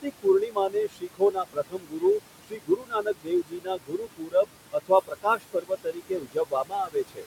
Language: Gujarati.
પૂર્ણિમાને શીખોના પ્રથમ ગુરુ શ્રી ગુરુ નાનક દેવજીનાં ગુરૂપૂરબ અથવા પ્રકાશ પર્વ તરીકે ઉજવવામાં આવે છે.